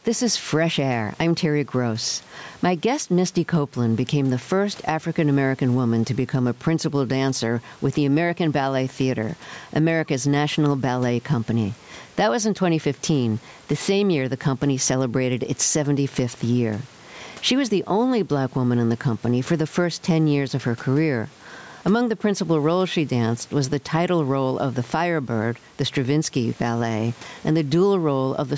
This is Fresh Air. I'm Terry Gross. My guest, Misty Copeland, became the first African American woman to become a principal dancer with the American Ballet Theater, America's national ballet company. That was in 2015, the same year the company celebrated its 75th year. She was the only black woman in the company for the first 10 years of her career. Among the principal roles she danced was the title role of The Firebird, the Stravinsky ballet, and the dual role of The